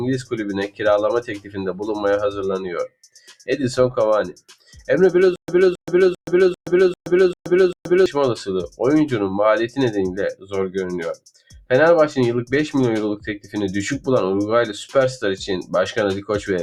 İngiliz kulübüne kiralama teklifinde bulunmaya hazırlanıyor. Edison Cavani Emre Belözoğlu'nun olasılığı oyuncunun maliyeti nedeniyle zor görünüyor. Fenerbahçe'nin yıllık 5 milyon euroluk teklifini düşük bulan Uruguaylı süperstar için Başkan Ali Koç ve